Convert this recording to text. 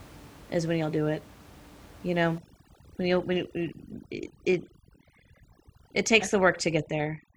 is when you'll do it you know when you when you, it, it it takes the work to get there